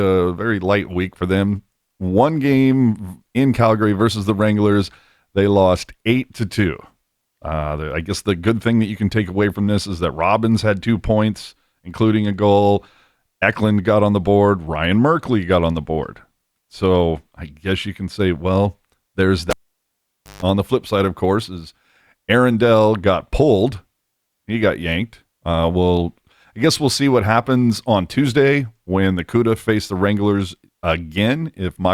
A very light week for them. One game in Calgary versus the Wranglers. They lost eight to two. Uh, I guess the good thing that you can take away from this is that Robbins had two points, including a goal. Eklund got on the board. Ryan Merkley got on the board. So I guess you can say, well, there's on the flip side, of course, is Aaron Dell got pulled he got yanked. Uh, we'll, I guess we'll see what happens on Tuesday when the CUDA face the Wranglers again. If